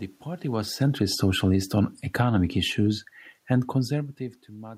The party was centrist-socialist on economic issues and conservative to